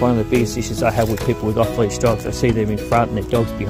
one of the biggest issues I have with people with off leash dogs. I see them in front and their dog's